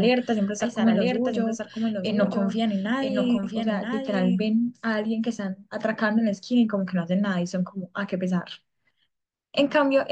a estar alerta, siempre estar como en lo suyo, eh, no confían en nadie, o sea, literal ven a alguien que están atracando en la esquina y como que no hacen nada y son como, a qué pesar. En cambio,